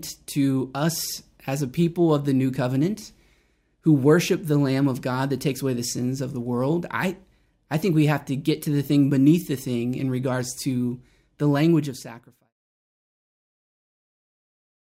to us as a people of the new covenant who worship the Lamb of God that takes away the sins of the world, I, I think we have to get to the thing beneath the thing in regards to the language of sacrifice. So, first, I'd like to offer you